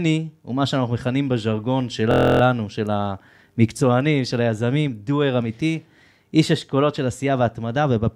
בני הוא מה שאנחנו מכנים בז'רגון שלנו, של המקצוענים, של היזמים, דואר אמיתי, איש אשכולות של עשייה והתמדה, ובפן